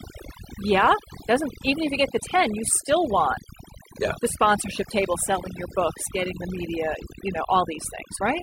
Yeah. Doesn't, even if you get the 10, you still want yeah. the sponsorship table, selling your books, getting the media, you know, all these things, right?